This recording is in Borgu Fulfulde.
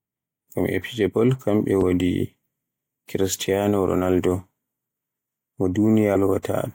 Ngam e fijo bol kamɓe wodi Cristiano Ronaldo, mo duniyaaru wolwaata